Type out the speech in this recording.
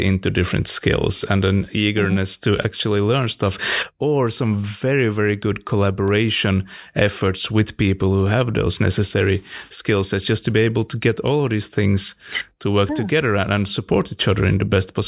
into different skills and an mm-hmm. eagerness to actually learn stuff, or some very, very good collaboration efforts with people who have those necessary skill sets just to be able to get all of these things to work yeah. together and, and support each other in the best